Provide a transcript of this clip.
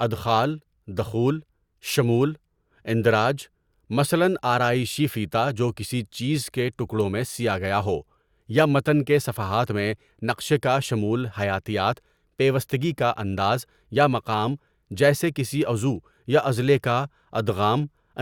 ادخال، دخول، شمول، اندراج، مثلاً آرایشی فیتہ جو کسی چیز کے ٹکڑوں میں سیا گیا ہو یا متن کے صفحات میں نقشے کا شمول حیاتیات پیوستگی کا انداز یا مقام جیسے کسی عضو یا عضلے کا، ادغام،